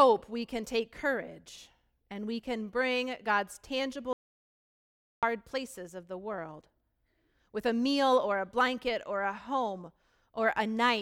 hope, we can take courage and we can bring God's tangible hard places of the world. With a meal or a blanket or a home or a night